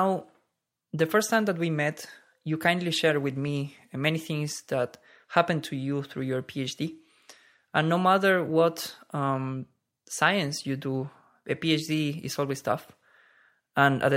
now the first time that we met you kindly shared with me many things that happened to you through your phd and no matter what um, science you do a phd is always tough and at the